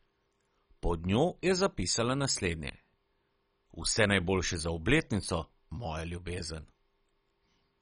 Pod njo je zapisala naslednje: ''Vse najboljše za obletnico, moja ljubezen.